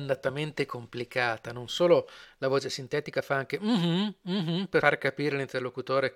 dannatamente complicata. Non solo la voce sintetica fa anche mm-hmm, mm-hmm, per far capire all'interlocutore